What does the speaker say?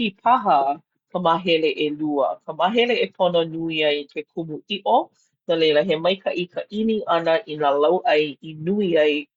paha ka māhele ʻelua, ka māhele e pono nui ai ke kumuʻiʻo. No leila he maikaʻi ka ʻimi ʻana i nā lauʻai i nui ai